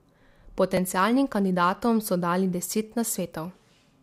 Potencialnim kandidatom so dali deset nasvetov.